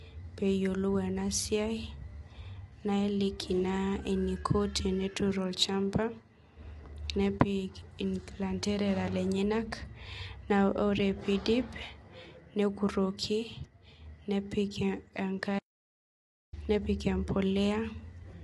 peeyiolou ena siai naa iliki ilanterera lenyanak ore peindip nepik enkare